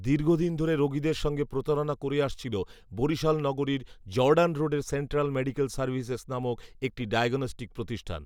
দীর্ঘদিন ধরে রোগীদের সঙ্গে প্রতারনা করে আসছিল বরিশাল নগরীর জর্ডান রোডের সেন্ট্রাল মেডিকেল সার্ভিসেস নামক একটি ডায়গণষ্টিক প্রতিষ্ঠান